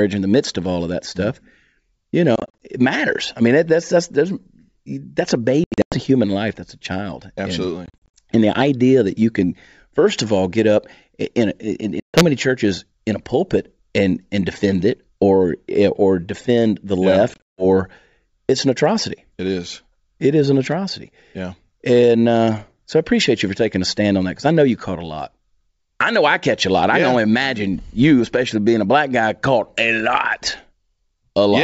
in the midst of all of that stuff, you know, it matters. I mean, that, that's that's that's a baby. That's a human life. That's a child. Absolutely. And, and the idea that you can, first of all, get up in, in, in many churches in a pulpit and and defend it or or defend the yeah. left or it's an atrocity. It is. It is an atrocity. Yeah. And uh, so I appreciate you for taking a stand on that because I know you caught a lot. I know I catch a lot. Yeah. I do only imagine you, especially being a black guy, caught a lot. A lot.